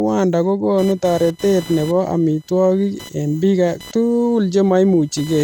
rwanda kokonu taretet nebo amitwokik eng bik tugul chememuchikei.